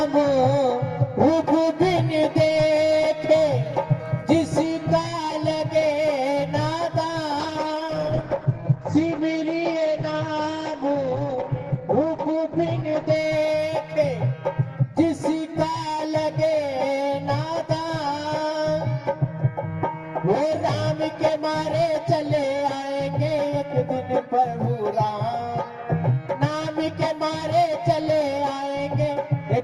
शुभ दिन देखे जिसका लगे नादान सिमरिय नाम रूप बिन देखे जिसका लगे नादान वो राम के मारे चले एक